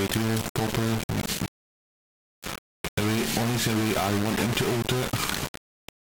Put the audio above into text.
radio properly. The way, honestly, the way I want him to hold it.